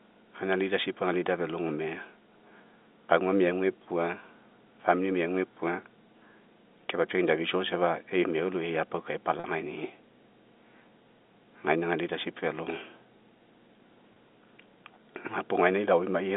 Gaina ga velo, home pagua miauga epua, miauga epua, ke paiau safa ei miau aloiai eapauka epalagaini'i. Gaina ga velo. Gapuo gainai laoimai